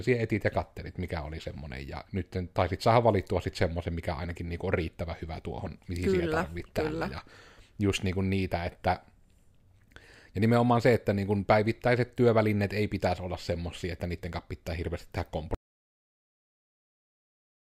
siihen etit ja kattelit, mikä oli semmoinen, ja nyt taisit saada valittua sitten semmoisen, mikä ainakin niinku on riittävä hyvä tuohon, mihin kyllä, siellä tarvittaa. Kyllä. Ja just niinku niitä, että ja nimenomaan se, että niin kun päivittäiset työvälineet ei pitäisi olla semmoisia, että niiden pitää hirveästi tehdä kompromisseja.